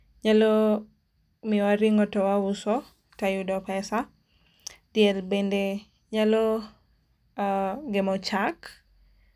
nyalo miyo wa ringo to wauso to wayudo pesa. Diel bende nyalo gemo cham